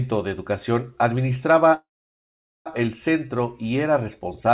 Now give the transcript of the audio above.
de educación administraba el centro y era responsable